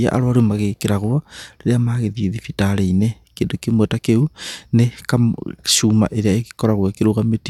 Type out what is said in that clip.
arũaru magĩkĩragwo rĩrĩa magĩthiĩ thibitarĩ-inĩ, kĩndũ kĩmwe ta kĩu nĩ ka cuma ĩrĩa ĩgĩkoragwo ĩkĩrũgamĩtio